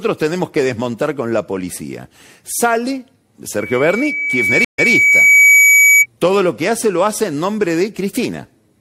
tenemos que desmontar con la policía. Sale Sergio Berni, kirchnerista. Todo lo que hace lo hace en nombre de Cristina.